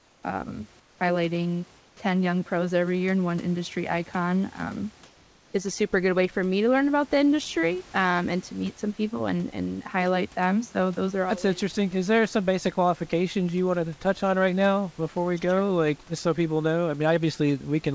um, highlighting 10 young pros every year and one industry icon. Um, is a super good way for me to learn about the industry um, and to meet some people and, and highlight them. So those are all. That's interesting. Is there some basic qualifications you wanted to touch on right now before we go? Like, just so people know, I mean, obviously we can